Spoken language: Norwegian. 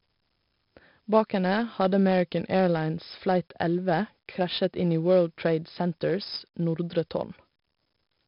Bak henne hadde American Airlines Flight 11 krasjet inn i World Trade Centers nordre tårn.